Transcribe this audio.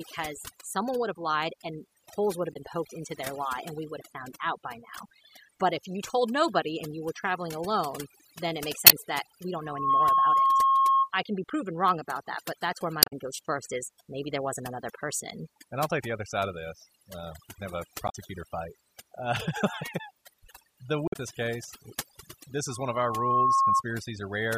because someone would have lied and holes would have been poked into their lie and we would have found out by now. But if you told nobody and you were traveling alone, then it makes sense that we don't know any more about it. I can be proven wrong about that, but that's where my mind goes first is maybe there wasn't another person. And I'll take the other side of this. Uh, we can have a prosecutor fight. Uh, the weird this case, this is one of our rules. Conspiracies are rare